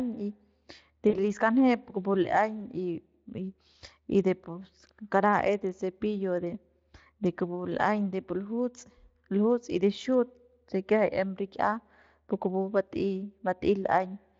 y de li skanjep kupu l'aiñ y y de pu skaraja es de cepillo de de kupu l'aiñ de pu ljuts ljuts y de xiut se kiajay em rik'ia kupu bat'ey bat'ey l'aiñ.